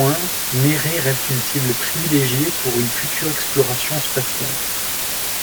Nérée reste une cible privilégiée pour une future exploration spatiale.